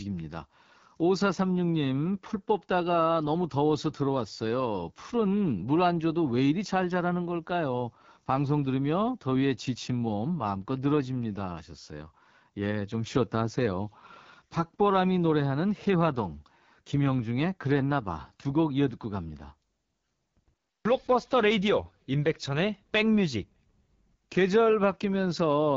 5436님 풀 뽑다가 너무 더워서 들어왔어요. 풀은 물 안 줘도 왜 이리 잘 자라는 걸까요? 방송 들으며 더위에 지친 몸 마음껏 늘어집니다 하셨어요. 예, 좀 쉬었다 하세요. 박보람이 노래하는 해화동, 김영중의 그랬나 봐두 곡 이어 듣고 갑니다. 블록버스터 레이디오 임백천의 백뮤직 계절 바뀌면서